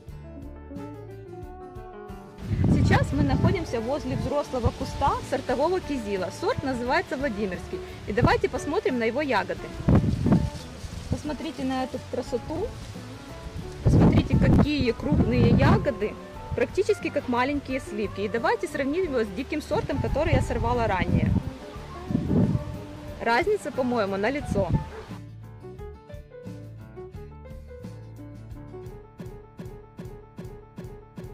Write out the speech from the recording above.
Сейчас мы находимся возле взрослого куста сортового кизила. Сорт называется Владимирский. И давайте посмотрим на его ягоды. Посмотрите на эту красоту. Посмотрите, какие крупные ягоды. Практически как маленькие сливки. И давайте сравним его с диким сортом, который я сорвала ранее. Разница, по-моему, на лицо.